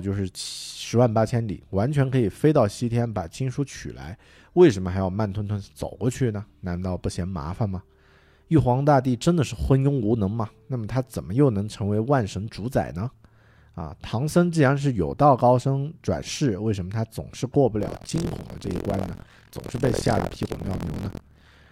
就是。十万八千里，完全可以飞到西天把经书取来，为什么还要慢吞吞走过去呢？难道不嫌麻烦吗？玉皇大帝真的是昏庸无能吗？那么他怎么又能成为万神主宰呢？啊，唐僧既然是有道高僧转世，为什么他总是过不了惊恐的这一关呢？总是被吓得屁滚尿流呢？